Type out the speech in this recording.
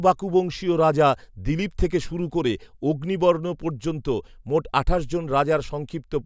ঈক্ষ্বাকুবংশীয় রাজা দিলীপ থেকে শুরু করে অগ্নিবর্ণ পর্যন্ত মোট আঠাশ জন রাজার সংক্ষিপ্ত